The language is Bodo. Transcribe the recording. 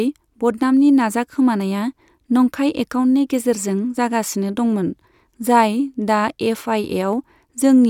बदनामनि नाजाखोमानाया नंखाय एकाउन्टनि गेजेरजों जागासिनो दंमोन, जाय दा एफ आई एआव जोंनि